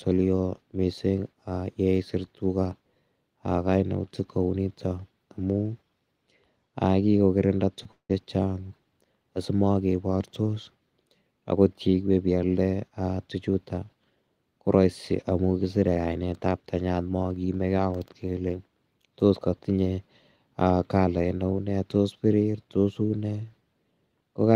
ole oo mising' yeisir tuga kainutik kou nito amu kikokirinda tukun chechang' asimakebortos akot ngiwe bialde tuchuto ko rahisi amu kisirei kainetab tanyata makeimegei akot kele tos katinyei kalait ne uu nee tos pirir tos uu ne ko